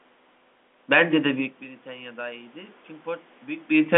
Bence de Büyük Britanya daha iyiydi. Çünkü Port Büyük Britanya